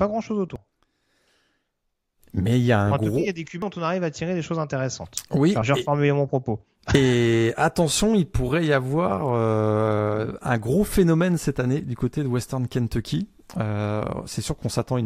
pas grand-chose autour. Mais il y a un en tout cas, il y a des QB dont on arrive à tirer des choses intéressantes. Oui. Je j'ai mon propos. Et attention, il pourrait y avoir euh, un gros phénomène cette année du côté de Western Kentucky. Euh, c'est sûr qu'on s'attend à une